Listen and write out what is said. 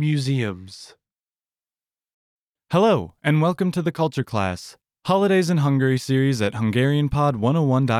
Museums. Hello, and welcome to the Culture Class Holidays in Hungary series at HungarianPod101.com.